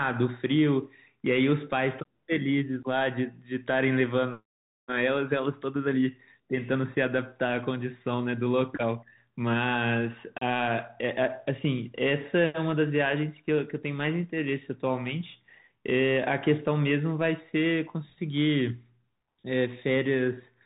frio, e aí os pais todos felizes lá de de estarem levando elas, elas todas ali tentando se adaptar à condição, né, do local. Mas a, é- a- assim, essa é uma das viagens que eu, que eu tenho mais interesse atualmente. É, a questão mesmo vai ser conseguir é, férias